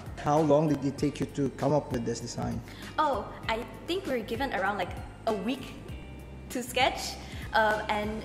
How long did it take you to come up with this design? Oh, I think we were given around like a week to sketch uh, and